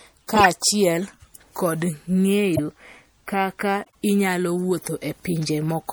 ka chiel kod ngeyo kaka inyalo wuotho e pinje moko